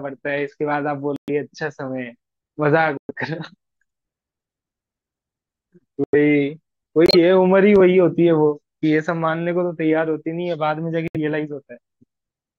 पड़ता है इसके बाद आप बोल रही है अच्छा समय है मजाक करो वही वही है उम्र ही वही होती है वो कि ये सब मानने को तो तैयार होती नहीं है बाद में जाके रियलाइज होता है